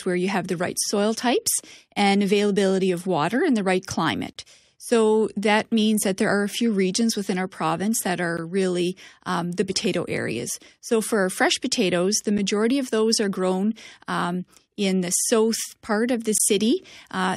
where you have the right soil types and availability of water and the right climate. So that means that there are a few regions within our province that are really um, the potato areas. So for fresh potatoes, the majority of those are grown. Um, in the south part of the city. Uh,